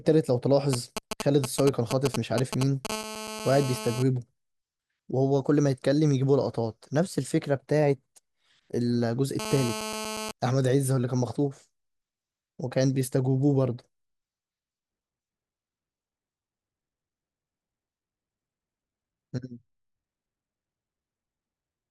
والتالت لو تلاحظ خالد الصاوي كان خاطف مش عارف مين وقاعد بيستجوبه وهو كل ما يتكلم يجيبوا لقطات نفس الفكرة بتاعت الجزء التالت احمد عز هو اللي كان مخطوف وكان بيستجوبوه برضه مم.